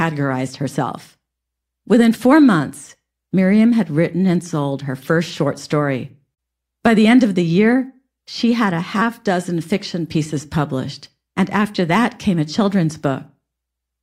categorized herself. Within four months, Miriam had written and sold her first short story. By the end of the year, she had a half dozen fiction pieces published, and after that came a children's book.